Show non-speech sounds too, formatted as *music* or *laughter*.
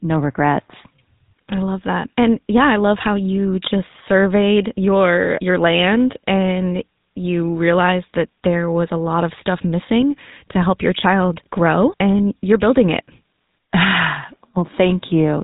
no regrets. I love that. And yeah, I love how you just surveyed your your land and you realized that there was a lot of stuff missing to help your child grow and you're building it. *sighs* well, thank you.